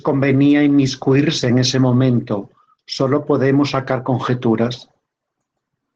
convenía inmiscuirse en ese momento, sólo podemos sacar conjeturas.